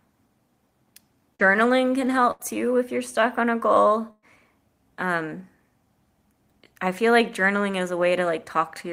journaling can help too if you're stuck on a goal. Um, I feel like journaling is a way to like talk to